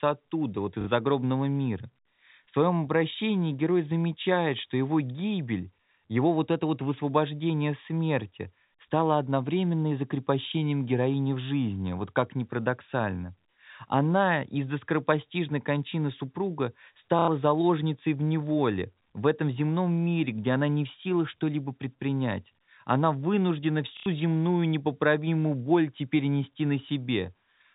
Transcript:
оттуда, вот из загробного мира. В своем обращении герой замечает, что его гибель, его вот это вот высвобождение смерти стала одновременно и закрепощением героини в жизни, вот как ни парадоксально. Она из-за скоропостижной кончины супруга стала заложницей в неволе, в этом земном мире, где она не в силах что-либо предпринять. Она вынуждена всю земную непоправимую боль теперь нести на себе,